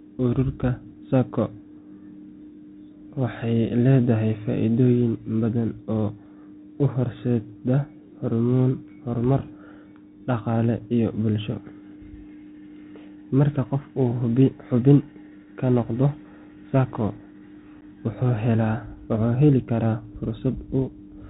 ururka SACCO waxay leedahay faa’iidooyin badan oo u horseeda horumar dhaqaale iyo bulsho. Marka qof uu xubin ka noqdo SACCO, wuxuu heli karaa fursad uu